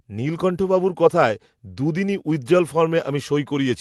নীলকন্ঠবাবুর কথায় দুদিনই উইথড্রয়াল ফর্মে আমি সই করিয়েছিলাম